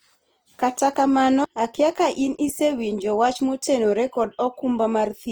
Kata kamano akia ka in isewinjo wach motenore kod okumba mar